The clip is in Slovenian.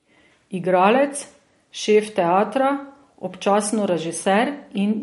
Igralec, šef teatra, občasno režiser in